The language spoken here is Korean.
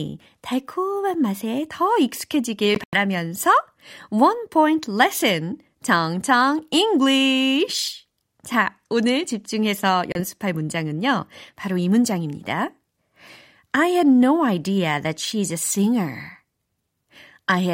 달콤한 맛에 더 익숙해지길 바라면서 One Point Lesson 정청 English 자, 오늘 집중해서 연습할 문장은요. 바로 이 문장입니다. I had no idea that she's a singer. I had